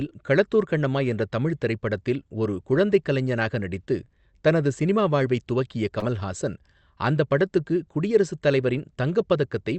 களத்தூர் கண்ணம்மா என்ற தமிழ் திரைப்படத்தில் ஒரு குழந்தைக் கலைஞனாக நடித்து தனது சினிமா வாழ்வைத் துவக்கிய கமல்ஹாசன், அந்தப் படத்துக்கு குடியரசுத் தலைவரின் தங்கப் பதக்கத்தை